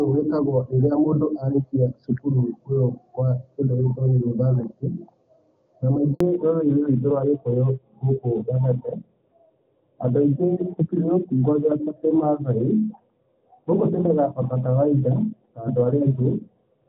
wĩkagũo rĩrĩa mũndũ arĩkia cukuru kũu kũa kĩndũ gĩgũĩtũo university, na maingĩ rũrĩrĩ-inĩ ruitũ rũa Gĩkuyu gũkũ Kabete, andũ aingĩ tutirũkũngũyagĩra ta ki-maathai, andũ aingĩ gũkũ tũĩkaga ota kawaida ota arĩa angĩ,